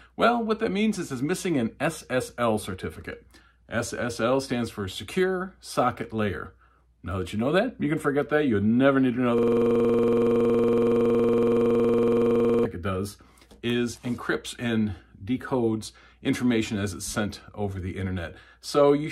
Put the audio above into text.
Well, what that means is it's missing an SSL certificate. SSL stands for Secure Socket Layer. Now that you know that, you can forget that. You'll never need to know certificate does is encrypts and decodes information as it's sent over the internet. So you